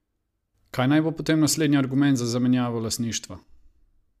Kaj naj bo potem naslednji argument za zamenjavo lastništva?